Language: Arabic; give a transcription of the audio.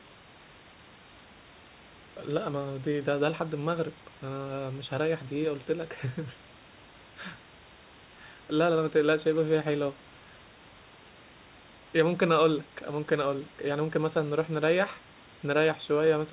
لا ما دي ده ده لحد المغرب انا مش هريح دقيقة قلت لك لا لا لا، ما تقلقش هيبقى فيها حيلة يعني ممكن اقول لك ممكن اقول لك يعني ممكن مثلا نروح نريح نريح شوية مثلا